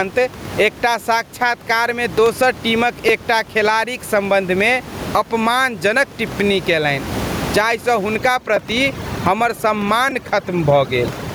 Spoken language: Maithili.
एकटा साक्षात्कारमे दोसर टीमक एकटा खेलाड़ीक सम्बन्धमे अपमानजनक टिप्पणी केलनि, जाहिसँ हुनका प्रति हमर सम्मान खत्म भऽ गेल।